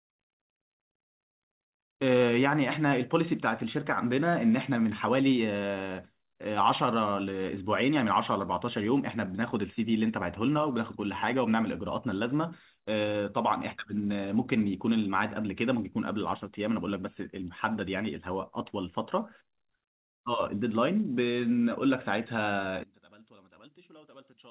آه يعني احنا البوليسي بتاعت الشركه عندنا ان احنا من حوالي آه آه، 10 لاسبوعين يعني من 10 ل 14 يوم احنا بناخد السي في اللي انت بعته لنا وبناخد كل حاجه وبنعمل اجراءاتنا اللازمه آه طبعا احنا بن ممكن يكون الميعاد قبل كده ممكن يكون قبل ال 10 ايام انا بقول لك بس المحدد يعني اللي هو اطول فتره اه الديدلاين بنقول لك ساعتها انت اتقبلت ولا ما اتقبلتش ولو اتقبلت ان شاء الله